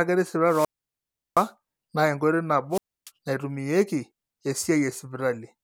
esipitali naa enkoitoi nabo naitumiayieki esiai esipitali